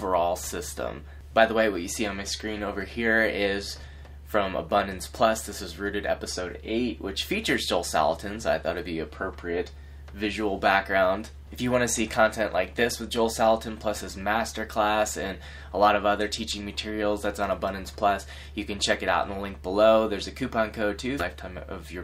overall system? By the way, what you see on my screen over here is from Abundance Plus. This is Rooted Episode 8, which features Joel Salatin, so I thought it'd be appropriate visual background. If you want to see content like this with Joel Salatin plus his masterclass and a lot of other teaching materials that's on Abundance Plus, you can check it out in the link below. There's a coupon code too if lifetime of your